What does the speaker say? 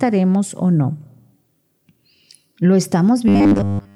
estaremos o no. Lo estamos viendo.